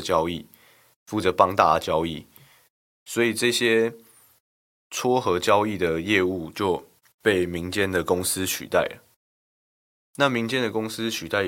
交易、负责帮大家交易，所以这些撮合交易的业务就被民间的公司取代了。那民间的公司取代